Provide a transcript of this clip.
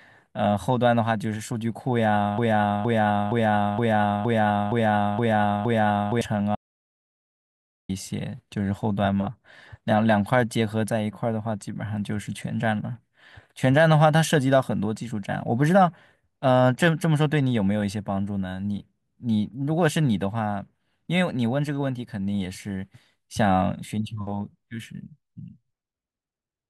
呃后端的话就是数据库呀，程啊、一些就是后端嘛，两两块儿结合在一块儿的话，基本上就是全站了。全站的话，它涉及到很多技术站，我不知道，呃，这这么说对你有没有一些帮助呢？你你如果是你的话，因为你问这个问题，肯定也是想寻求，就是